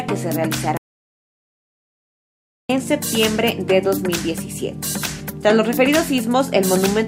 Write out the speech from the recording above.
que se realizarán en septiembre de 2017. Tras los referidos sismos, el monumento